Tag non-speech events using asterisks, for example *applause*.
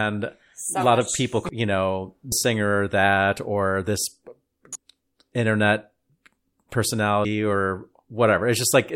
and so a lot much. of people *laughs* you know, this singer or that or this internet personality or whatever. It's just like